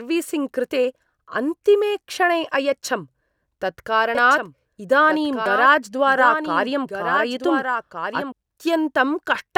servicing कृते अन्तिमे क्षणे अयच्छम्, तत्कारणात् इदानीं गराज्द्वारा कार्यं कारयितुम् अत्यन्तं